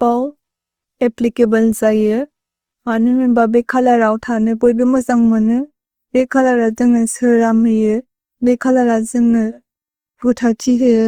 पव् applicable जहिये। हने मेन्ब बे चोलोरौ थने बोइनेबो जन्ग्मोने, बे चोलोर जन्गे सुरम् हिये। भे चोलोर जन्गे वुथल् जिहे,